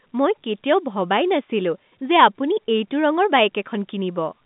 মই কেতিয়াও ভবাই নাছিলো যে আপুনি এইটো ৰঙৰ বাইক এখন কিনিব।